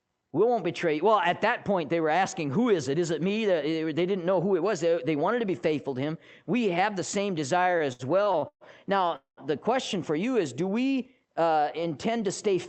We won't betray you. Well, at that point, they were asking, Who is it? Is it me? They didn't know who it was. They wanted to be faithful to him. We have the same desire as well. Now, the question for you is Do we uh, intend to stay